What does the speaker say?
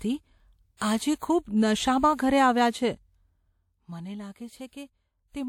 આજે ખૂબ નશામાં ઘરે આવ્યા છે. મને લાગે છે કે તે